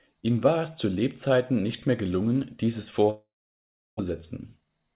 Ihm war es zu Lebzeiten nicht mehr gelungen, dieses Vorhaben umzusetzen.